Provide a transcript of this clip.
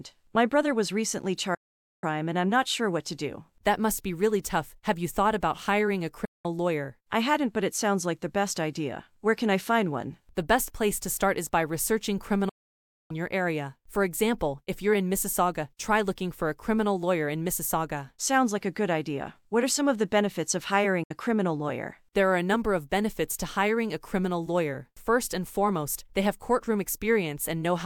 My brother was recently charged crime and I'm not sure what to do. That must be really tough. Have you thought about hiring a criminal lawyer? I hadn't, but it sounds like the best idea. Where can I find one? The best place to start is by researching criminal in your area. For example, if you're in Mississauga, try looking for a criminal lawyer in Mississauga. Sounds like a good idea. What are some of the benefits of hiring a criminal lawyer? There are a number of benefits to hiring a criminal lawyer first and foremost, they have courtroom experience and know how